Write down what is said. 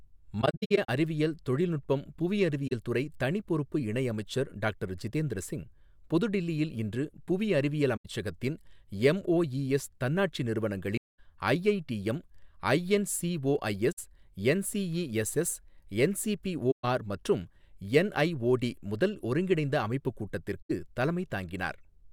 மத்திய அறிவியல், தொழில்நுட்பம், புவி அறிவியல் துறை தனி பொறுப்பு இணையமைச்சர் டாக்டர் ஜிதேந்திர சிங் புதுடில்லியில் இன்று புவி அறிவியல் அமைச்சகத்தின் எம்ஓஇஎஸ் தன்னாட்சி நிறுவனங்களின் ஐஐடிஎம், ஐஎன்சிஓஐஎஸ், என்சிஇஎஸ்எஸ், என்சிபிஓஆர் மற்றும் என்ஐஓடி முதல் ஒருங்கிணைந்த அமைப்பு கூட்டத்திற்கு தலைமை தாங்கினார்.